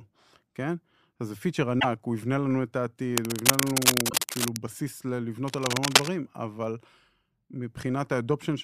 כן? אז זה פיצ'ר ענק, הוא יבנה לנו את העתיד, הוא יבנה לנו כאילו בסיס לבנות עליו המון דברים, אבל מבחינת האדופשן של